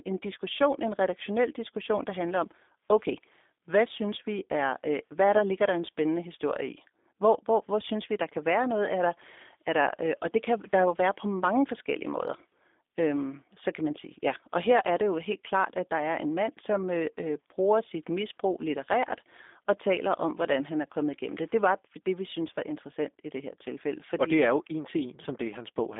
en diskussion, en redaktionel diskussion, der handler om, okay, hvad synes vi er, øh, hvad der ligger der en spændende historie i? Hvor, hvor, hvor synes vi, der kan være noget? Er der, er der, øh, og det kan der jo være på mange forskellige måder. Øhm, så kan man sige, ja. Og her er det jo helt klart, at der er en mand, som øh, øh, bruger sit misbrug litterært og taler om, hvordan han er kommet igennem det. Det var det, vi synes var interessant i det her tilfælde. Fordi, og det er jo en til en, som det hans bog